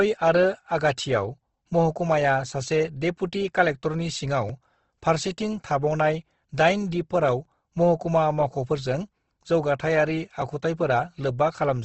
आरो आगाथिआव महकुमाया सासे डेपुटि कालेक्टरनि सिङाव फारसेथिं थाबावनाय दाइन दिपफोराव महकुमा मावख'फोरजों जौगाथाइयारि आखुथायफोरा लोब्बा